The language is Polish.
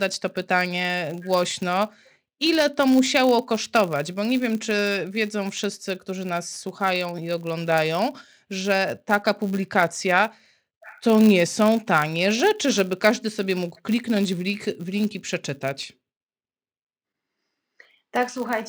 to pytanie głośno ile to musiało kosztować, bo nie wiem, czy wiedzą wszyscy, którzy nas słuchają i oglądają, że taka publikacja to nie są tanie rzeczy, żeby każdy sobie mógł kliknąć w, link, w linki przeczytać. Tak, słuchajcie,